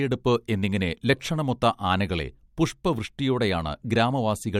തലയെടുപ്പ് എന്നിങ്ങനെ ലക്ഷണമൊത്ത ആനകളെ പുഷ്പ വൃഷ്ടിയോടെയാണ് ഗ്രാമവാസികൾ